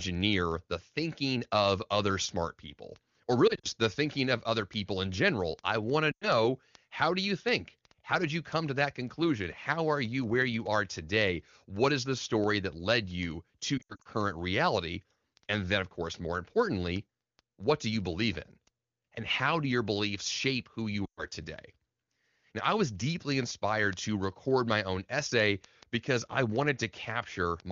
engineer the thinking of other smart people, or really just the thinking of other people in general. I want to know how do you think? How did you come to that conclusion? How are you where you are today? What is the story that led you to your current reality? And then, of course, more importantly, what do you believe in? And how do your beliefs shape who you today? Now, I was deeply inspired to record my own essay because I wanted to capture